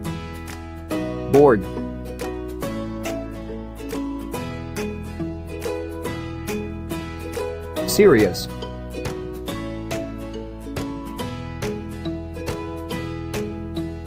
Bored. Serious.